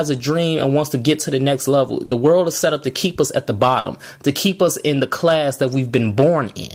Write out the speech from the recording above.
a dream and wants to get to the next level. The world is set up to keep us at the bottom, to keep us in the class that we've been born in.